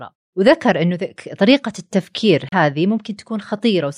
وذكر انه طريقه التفكير هذه ممكن تكون خطيره